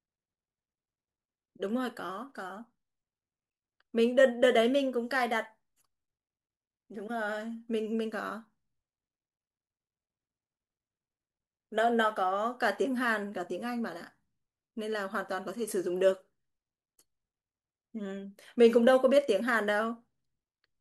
đúng rồi có có mình đợt đợt đấy mình cũng cài đặt đúng rồi mình mình có nó nó có cả tiếng Hàn cả tiếng Anh bạn ạ nên là hoàn toàn có thể sử dụng được ừ. mình cũng đâu có biết tiếng Hàn đâu